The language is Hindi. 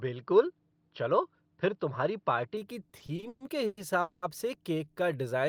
बिलकुल! चलो फिर तुम्हारी पार्टी की थीम के हिसाब से केक का डिज़ाइन